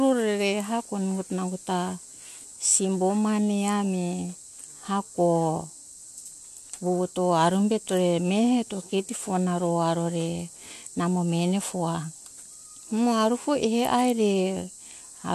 re ehako nimo nango ta simbo mane ami hako puvuto aruumbe to re mihe eto keti fona ro arumbo ra ro namo mihene foa umo arufo ehe aire